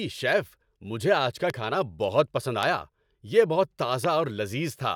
Chef, مجھے آج کا کھانا بہت پسند آیا۔ یہ بہت تازہ اور لذیذ تھا۔